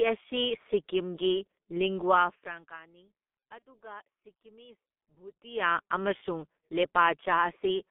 ꯑꯁꯤ ꯁꯤꯛꯀꯤꯝꯒꯤ ꯂꯤꯡꯒ꯭ꯋꯥ ꯐ꯭ꯔꯥꯡꯀꯥꯅꯤ, ꯑꯗꯨꯒ ꯁꯤꯛꯀꯤꯝꯃꯤꯖ ꯚꯨꯇꯤꯌꯥ ꯑꯃꯁꯨꯡ ꯂꯦꯄꯆꯥ ꯑꯁꯤ